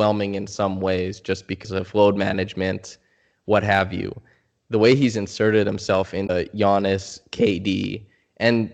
underwhelming in some ways just because of load management, what have you, the way he's inserted himself into the Giannis KD, and